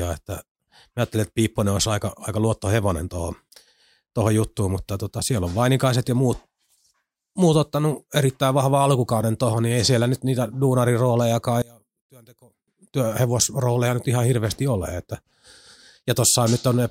että mä ajattelin, että Piipponen olisi aika, aika luottohevonen tuohon, tuohon juttuun, mutta tota, siellä on vainikaiset ja muut, muut ottanut erittäin vahvan alkukauden tuohon, niin ei siellä nyt niitä duunariroolejakaan ja työnteko, työhevosrooleja hevosrooleja nyt ihan hirveästi ole, että – ja tuossa nyt on